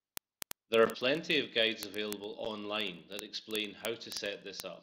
There are plenty of guides available online that explain how to set this up.